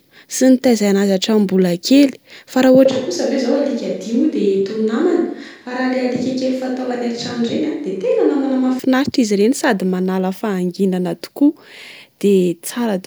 sy nitaizana azy atramin'ny mbola kely fa raha ohatra kosa ve zao alikadia moa dia hety ho namana? Fa raha le alikakely fatao any antrano reny ah de tena namana mafinaritra izy reny sady manala fahaginana tokoa. De tsara